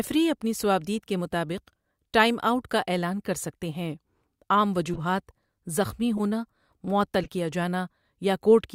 referee اپنی صوابدید کے مطابق ٹائم آؤٹ کا اعلان کر سکتے ہیں، عام وجوہات زخمی ہونا، معطل کیا جانا، یا کورٹ کی